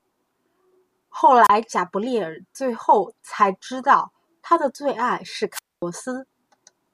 后来贾柏莉儿最后才知道她的最爱是洛斯。